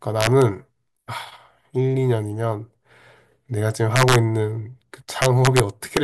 나는 아, 1, 2년이면 내가 지금 하고 있는 그 창업이 어떻게